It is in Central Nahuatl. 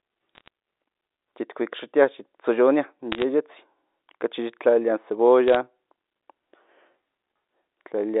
tit huikshitia yit tzoyonia in yeyetzin okachi yit tlalilia in cebolla tlalilia